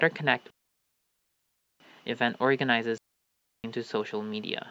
connect event organisers into social media